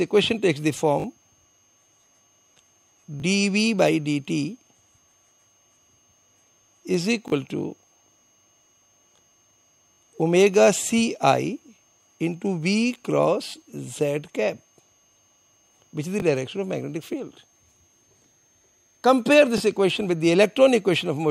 equation takes the form dv by dt is equal to omega ci into v cross z cap which is the direction of magnetic field. Compare this equation with the electron equation of